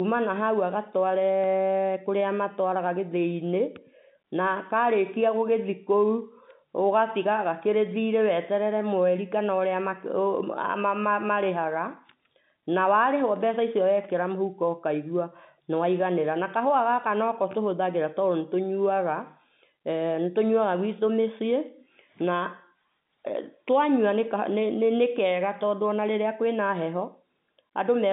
kũmana na haũ agatware kũra magatwaraga gĩthĩ inĩ na warĩkĩa gũgatwara kũu ũagtĩga gakĩrĩ thĩrĩ weterere mweri kana ũrĩa marĩhaga na warĩhwo mbeca icio waikia mũhũko ũkaigũa nĩwaiganĩra na kahũa gaka noko tũhũthagĩra to nĩtũnyũaga e nĩtũnyũaga gwitũ mĩciĩ na twanyua nĩkega tondũ ona rĩrĩa kwĩna heho andũ.